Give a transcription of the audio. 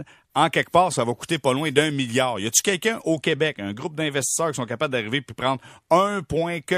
en quelque part, ça va coûter pas loin d'un milliard. Y a-tu quelqu'un au Québec, un groupe d'investisseurs qui sont capables d'arriver puis prendre un point quelques